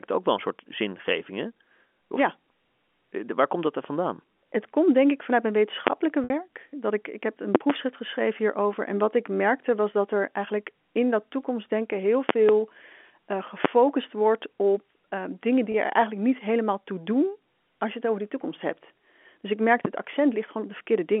het ook wel een soort zingeving, hè? Of, ja. Waar komt dat vandaan? Het komt denk ik vanuit mijn wetenschappelijke werk. Dat ik, ik heb een proefschrift geschreven hierover. En wat ik merkte was dat er eigenlijk in dat toekomstdenken heel veel eh, gefocust wordt op ehm, dingen die er eigenlijk niet helemaal toe doen als je het over die toekomst hebt. Dus ik merkte het accent ligt gewoon op de verkeerde